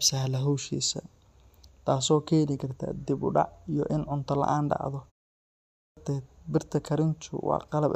sahla hawshiisa, taasoo keeni karta dib u dhac iyo in cunto la’aan dhacdo. darteed, birta karintu waa qalab